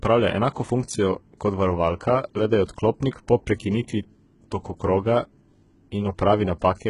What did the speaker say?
opravlja enako funkcijo kot varovalka, le da je odklopnik po prekinitvi tokokroga in odpravi napake